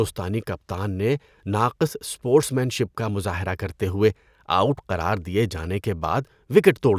ہندوستانی کپتان نے، ناقص اسپورٹس مین شپ کا مظاہرہ کرتے ہوئے، آؤٹ قرار دیے جانے کے بعد وکٹ توڑ